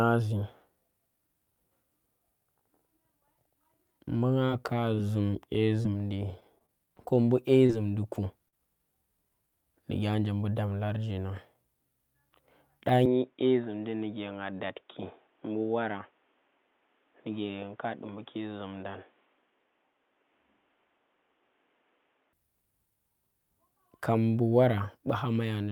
nang a si, mbu nga ka zum ƙye zum ndi, ko mbu̱ ƙye zum ndi ku ndike anje bu dam larji nagn, ƙya nyi azum ndi nike nga dat ki bu wara ndike nga dumaki zhum dang kab mbu wara ɓu hama ya ndi